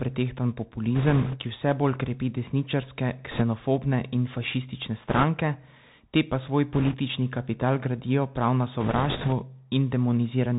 pretehtan populizem, ki vse bolj krepi desničarske, ksenofobne in fašistične stranke, te pa svoj politični kapital gradijo prav na sovraštvu in demoniziranju